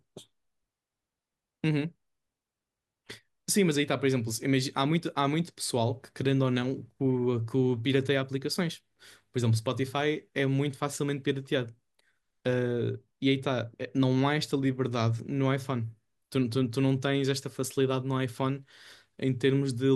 uhum. Sim, mas aí está, por exemplo, imagi- há muito, há muito pessoal que, querendo ou não, que o, que o pirateia aplicações. Por exemplo, Spotify é muito facilmente pirateado. Ah, e aí está, não há esta liberdade no iPhone. Tu, tu, tu não tens esta facilidade no iPhone em termos de